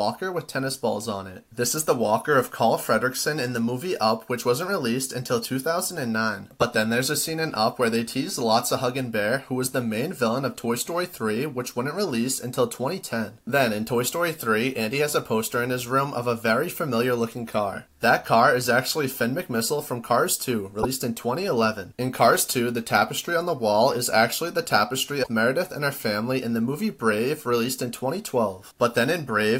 walker with tennis balls on it. This is the walker of Carl Fredricksen in the movie Up, which wasn't released until 2009. But then there's a scene in Up where they tease Lots-o'-Huggin' Bear, who was the main villain of Toy Story 3, which wouldn't release until 2010. Then in Toy Story 3, Andy has a poster in his room of a very familiar looking car. That car is actually Finn McMissile from Cars 2, released in 2011. In Cars 2, the tapestry on the wall is actually the tapestry Merida and her family in the movie Brave, released in 2012. But then in Brave,